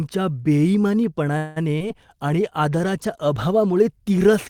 तुमच्या बेईमानीपणाने आणि आदराच्या अभावामुळे तिरस्कार